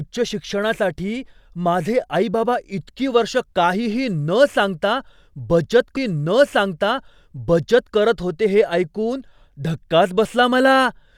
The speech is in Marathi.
उच्च शिक्षणासाठी माझे आई बाबा इतकी वर्ष काहीही न सांगता बचत करत होते हे ऐकून धक्काच बसला मला.